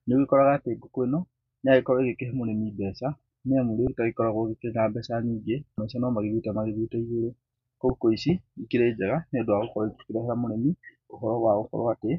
nĩ ũgĩkoraga atĩ ngũkũ ĩno, nĩ yagĩkorwo ĩkĩhe mũrĩmi mbeca, nĩ amu rĩu, gĩtagĩkoragwo gĩkĩrĩ na mbeca nyingĩ, maica nĩ magĩthiĩte magĩthiĩte igũrũ. Koguo ngũkũ ici, ikĩrĩ njega nĩ ũndũ wa gũkorwo ikĩrehera mũrĩmi ohoro wa gũkorwo atĩ,